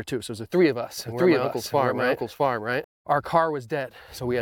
too. So it was the three of us, and we're at my uncle's farm, right? Our car was dead, so we had